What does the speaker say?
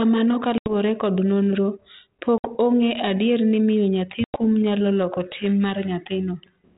kamano kaluwore kod nonro, pok ong'e adier ni miyo nyathi kum nyalo loko tim mar nyathino